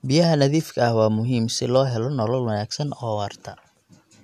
Biyaha nadiifka ah waa muhiim si loo helo nolol wanaagsan oo waarta.